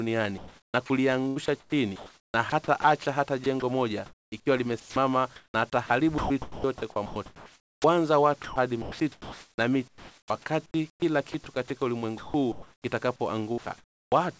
duniani na kuliangusha chini na hata acha hata jengo moja ikiwa limesimama na ataharibu vitu vyote kwa moto kuanza watu hadi misitu na miti wakati kila kitu katika ulimwengu huu kitakapoanguka watu